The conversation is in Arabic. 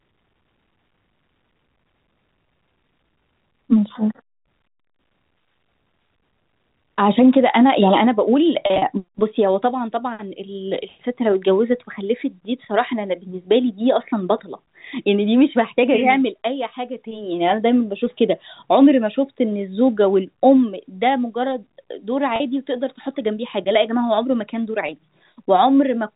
مظبوط عشان كده انا يعني انا بقول آه، بصي هو طبعا طبعا ال- الست لو اتجوزت وخلفت دي بصراحه انا أنا بالنسبه لي دي اصلا بطله يعني دي مش محتاجه مم. تعمل اي حاجه تاني يعني انا دايما بشوف كده عمري ما شفت ان الزوجه والام ده مجرد دور عادي وتقدر تحط جنبيه حاجه لا يا جماعه هو عمره ما كان دور عادي وعمر ما